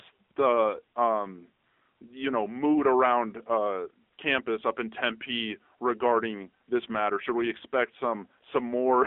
the um, you know mood around uh, campus up in Tempe regarding this matter? Should we expect some some more,